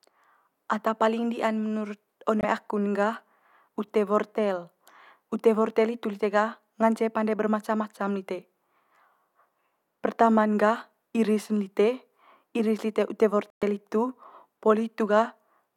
ata paling dia menurut one mai aku'n gah ute wortel. Ute wortel hitu lite gah ngance pande bermacam macam lite. Pertama'n gah iris lite iris lite ute wortel hitu poli hitu gah